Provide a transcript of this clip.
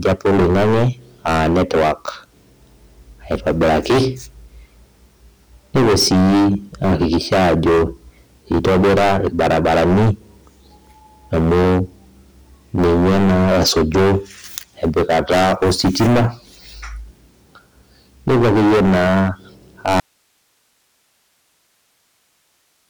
enkijape oloing'ang'e, ah netwak aitobiraki, nepuo si aakikisha ajo itobira irbarabarani, amu ninye naa esuju empikata ositima, nepuo akeyie naa